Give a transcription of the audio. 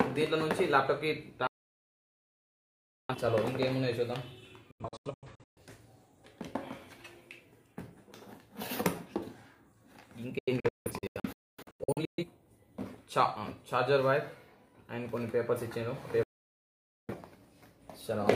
దీంట్లో నుంచి ల్యాప్టాప్కి చలో ఇంకేమున్నాయి చూద్దాం బాక్స్లో ఇంకేం లేవు ఫ్రెండ్స్ ఇక ఓన్లీ చా చార్జర్ వైర్ అండ్ కొన్ని పేపర్స్ ఇచ్చాను పేపర్స్ చాలా